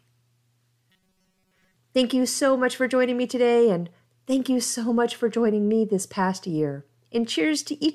Thank you so much for joining me today, and thank you so much for joining me this past year. And cheers to each